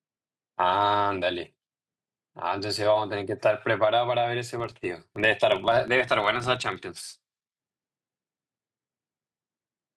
Ándale. Ah, entonces vamos a tener que estar preparados para ver ese partido. Debe estar, va- debe estar buena esa Champions.